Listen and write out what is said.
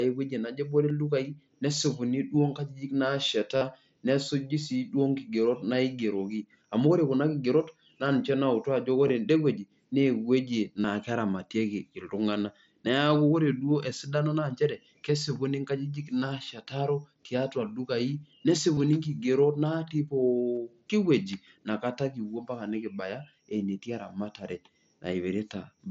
ewuei naji ebore ltupai nesipuni duo nkajijik nasheta nesuji si duo nkigerot naigeroki amu ore kuna kigerot na ninche nautu ajo ore endewueji na ewueji na keramatieki ltunganak neaku ore duo na nchere kesipini nkajijik nashetieki tiatua ldukai nesipuni nkigerot natiipokki wueji nakata kipuo ambaka nikibaya enetii eramatare naipirta